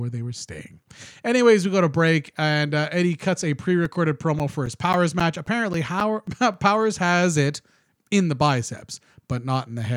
where they were staying. Anyways, we go to break, and uh, Eddie cuts a pre recorded promo for his Powers match. Apparently, Powers has it in the biceps, but not in the